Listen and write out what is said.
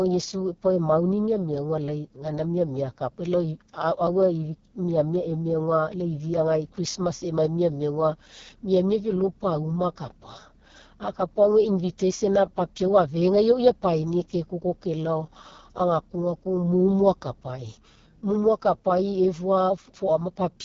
iesu pau emauni miamia gaina miamia lai akapa elao aufa miamia emia aga lai ifiagai christmas emai miamia aga miamia felo pauma akapa. Akapa aga invitation papiau afegai aui kekoko kelao agakugaku mumu akapaii. Mumu akapaii efua foama papie